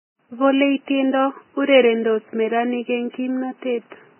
Bolei tiendo urerendos nenarik eng kimnatet